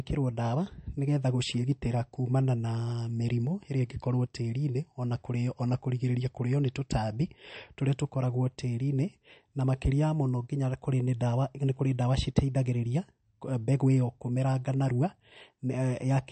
gwĩkĩrwo ndawa nĩgetha gũciĩgitĩra kumana na mĩrimũ ĩrĩa ĩngĩkorwo tĩrinĩ ona kũrigĩrĩria kũrĩo nĩ tũtambi, tũrĩa tũkoragwo tĩrinĩ, na makĩria ma mũno nĩ kũrĩ dawa citeithagĩrĩria mbegũ ĩyo kũmeranga narua yakinya